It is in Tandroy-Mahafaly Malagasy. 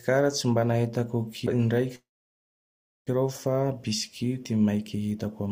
tsy mba nahitako kira indraiky reo fa bisky ty maiky hitako